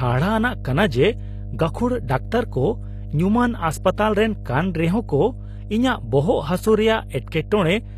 ᱦᱟᱦᱟᱲᱟ ᱟᱱᱟᱜ ᱠᱟᱱᱟ ᱡᱮ ᱜᱟᱹᱠᱷᱩᱲ ᱰᱟᱠᱛᱟᱨ ᱠᱚ ᱧᱩᱢᱟᱱ ᱦᱟᱥᱯᱟᱛᱟᱞ ᱨᱮᱱ ᱠᱟᱱ ᱨᱮᱦᱚᱸ ᱠᱚ ᱤᱧᱟᱜ ᱵᱚᱦᱚᱜ ᱦᱟᱹᱥᱩ ᱨᱮᱭᱟᱜ ᱮᱴᱠᱮᱴᱚᱲᱮ